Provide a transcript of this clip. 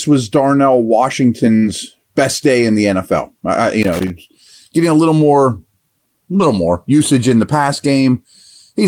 was Darnell Washington's best day in the NFL. I, you know, getting a little more, little more usage in the pass game. He's